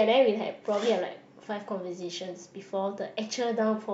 and then we had probably have like five conversations before the actual downpour